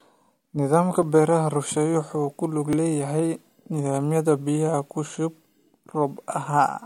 Nidaamka waraabka rusheeyuhu wuxuu ku lug leeyahay nidaamyada biyaha ku shuba roob ahaan.